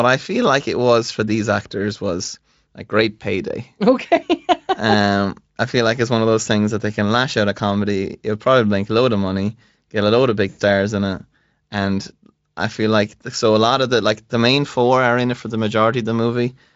I feel like it was for these actors was a great payday. Okay. um, I feel like it's one of those things that they can lash out a comedy. It'll probably make a load of money, get a load of big stars in it, and I feel like so a lot of the like the main four are in it for the majority of the movie